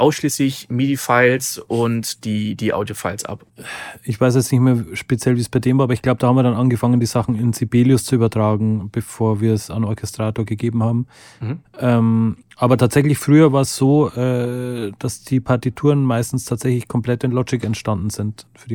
ausschließlich MIDI-Files und die, die Audio-Files ab? Ich weiß jetzt nicht mehr speziell, wie es bei dem war, aber ich glaube, da haben wir dann angefangen, die Sachen in Sibelius zu übertragen, bevor wir es an Orchestrator gegeben haben. Mhm. Ähm, aber tatsächlich früher war es so, äh, dass die Partituren meistens tatsächlich komplett in Logic entstanden sind für die